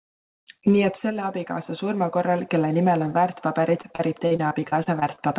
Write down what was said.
Nii et selle abikaasa surma korral, kelle nimel on väärtpaberid, pärib teine abikaasa väärtpaberid.